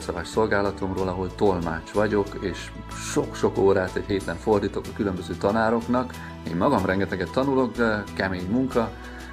életszavás szolgálatomról, ahol tolmács vagyok, és sok-sok órát egy héten fordítok a különböző tanároknak. Én magam rengeteget tanulok, de kemény munka,